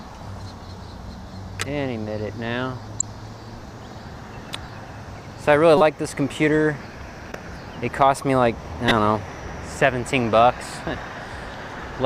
any minute now. So I really like this computer. It cost me like, I don't know, 17 bucks.